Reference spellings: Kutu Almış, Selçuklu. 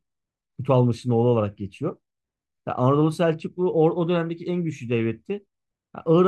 Kutu Almış'ın oğlu olarak geçiyor. Ya Anadolu Selçuklu o, o dönemdeki en güçlü devletti. Ya Irak'a